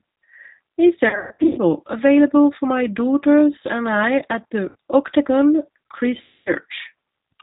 is there a table available for my daughters and I at The Octagon, Christchurch